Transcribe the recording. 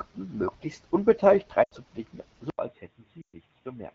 möglichst unbeteiligt dreinzublicken, so als hätten sie nichts bemerkt.